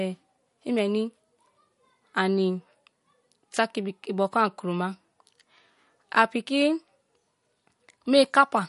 ime ni anni saki piki ibioku ani kmo a, apiki mie kapa